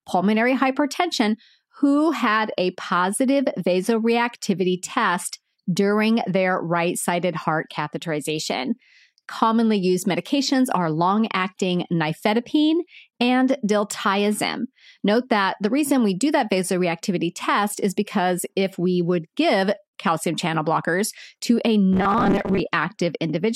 pulmonary hypertension, who had a positive vasoreactivity test during their right sided heart catheterization. Commonly used medications are long acting nifedipine and diltiazem. Note that the reason we do that vasoreactivity test is because if we would give calcium channel blockers to a non reactive individual,